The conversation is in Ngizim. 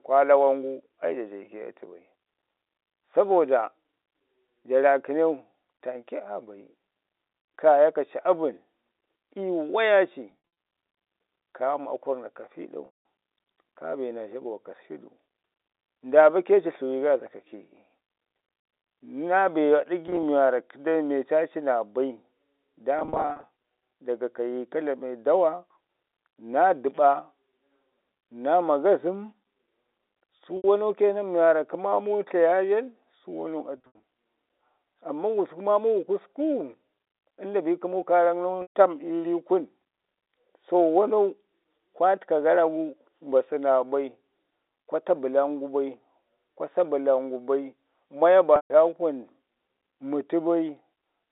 kwa lawan gu ai ja ike atu bai, sabo da ja raa kəneu tanke aa bayi, kaya ka ci abən ii waya ci ka mi akurr na ka pi ɗau, ka bi naa zhabuwa shi du, nda bake ci tləwi gaaza ka kii'i, naa be naa bai, daama daga kayi ka dlame dawa, naa dəɓa, naa ma gazəm u wane kenan mi waarra kə maaman tlaya jan, su wano nən atu. Amman gusku maamu gususku, ənda bi kəmu kaarak nən tam ii ri kun? So wanau, kwa tə ka gara gu, mbasu naabai, kwa ta bə tam gu bai, kwa sa bəlan gu bai, maya baazha kun mətu bai.